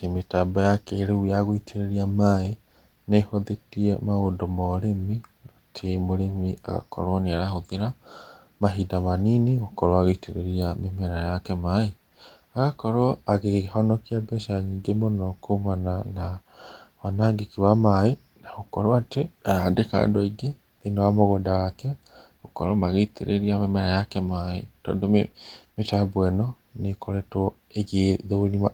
mĩtambo ya kĩrĩu ya gũitĩrĩria maaĩ nĩhũthĩtie maũndũ ma ũrĩmi atĩ mũrĩmi agakorwo nĩarahũthĩra mahinda manini gũkorwo agĩitĩrĩrĩa mĩmera yake maaĩ, agakorwo akĩhonokia mbeca nyingĩ mũno kũmana na wanangĩki wa maaĩ na gũkorwo atĩ ndarandĩka andũ aingĩ thĩinĩ wa mũgũnda wake a gũkorwo magĩitĩrĩria mĩmera yake maaĩ tondũ mĩtambo ĩno nĩkoretwo ĩgĩthũrima